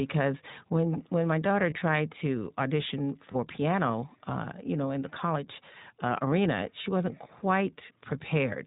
because when when my daughter tried to audition for piano, uh, you know, in the college uh, arena, she wasn't quite prepared,